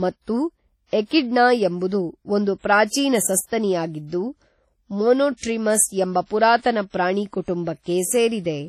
ಮತ್ತು ಎಕಿಡ್ನ ಎಂಬುದು ಒಂದು ಪ್ರಾಚೀನ ಸಸ್ತನಿಯಾಗಿದ್ದು ಮೋನೋಟ್ರಿಮಸ್ ಎಂಬ ಪುರಾತನ ಪ್ರಾಣಿ ಕುಟುಂಬಕ್ಕೆ ಸೇರಿದೆ